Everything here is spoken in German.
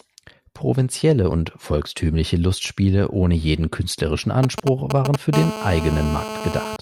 Provinzielle und volkstümliche Lustspiele ohne jeden künstlerischen Anspruch waren für den eigenen Markt gedacht.